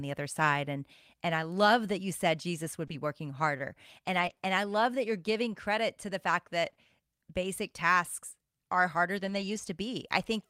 the other side? And and I love that you said Jesus would be working harder. And I and I love that you're giving credit to the fact that basic tasks are harder than they used to be. I think